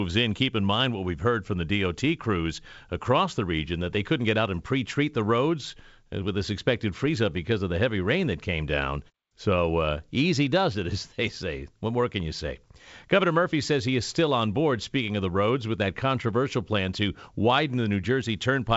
moves in, keep in mind what we've heard from the DOT crews across the region that they couldn't get out and pre treat the roads uh, with this expected freeze up because of the heavy rain that came down. So uh, easy does it, as they say. What more can you say? Governor Murphy says he is still on board, speaking of the roads, with that controversial plan to widen the New Jersey Turnpike